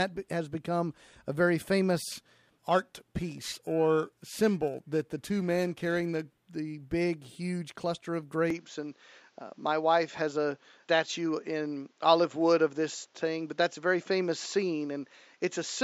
that has become a very famous art piece or symbol that the two men carrying the the big huge cluster of grapes and uh, my wife has a statue in olive wood of this thing but that's a very famous scene and it's a